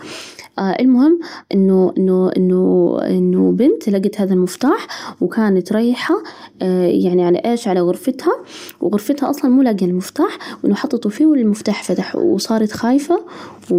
المهم إنه إنه إنه إنه بنت لجت هذا المفتاح وكانت رايحة يعني على إيش؟ على غرفتها، وغرفتها أصلاً مو لاجية المفتاح، وإنه حاططه فيه، والمفتاح فتح، وصارت خايفة